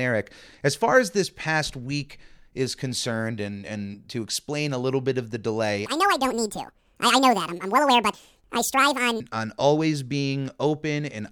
Eric. As far as this past week is concerned, and, and to explain a little bit of the delay, I know I don't need to. I, I know that. I'm, I'm well aware, but I strive on, on always being open and